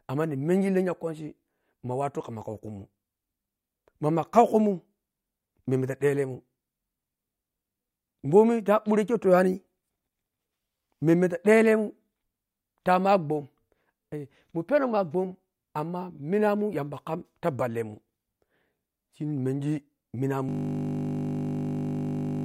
amma nhimengi lennya kwanchi ma watu khamma khaukhumun mamakhau khumun memma ta dha lemu bomi to bhurekhe ta yuwani memmu ta dhelemun ta muwa gbwom minpenno muwa gbwom amma minamun yamba kham ta ballemun shine nhi mengi minamun